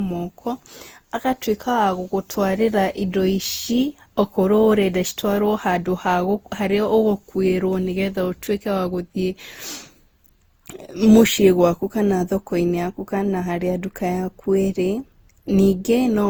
moko, agatuĩka wa gũgũtwarĩra indo ici. Okorwo ũrenda citwarwo handũ harĩa ũgũkuĩrwo nĩ getha ũtuĩke wa gũthiĩ mũciĩ gwaku kana thoko-inĩ yaku kana harĩa nduka yaku ĩrĩ. Ningĩ no